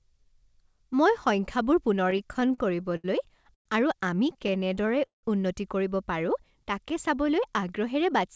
মই সংখ্যাবোৰ পুনৰীক্ষণ কৰিবলৈ আৰু আমি কেনেদৰে উন্নতি কৰিব পাৰো তাকে চাবলৈ আগ্ৰহেৰে বাট